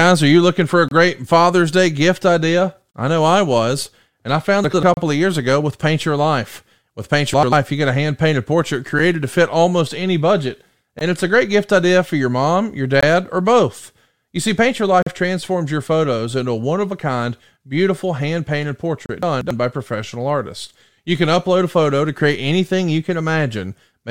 guys, are you looking for a great Father's Day gift idea? I know I was, and I found it a couple of years ago with Paint Your Life. With Paint Your Life, you get a hand painted portrait created to fit almost any budget, and it's a great gift idea for your mom, your dad, or both. You see, Paint Your Life transforms your photos into a one of a kind, beautiful hand painted portrait done by professional artists. You can upload a photo to create anything you can imagine